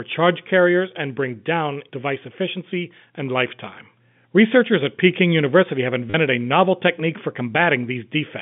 charge carriers and bring down device efficiency and lifetime. Researchers at Peking University have invented a novel technique for combating these defects.